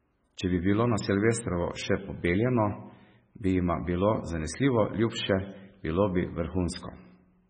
Če bi bilo na silvestrovo še pobeljeno, bi jima bilo zanesljivo ljubše, bilo bi vrhunsko!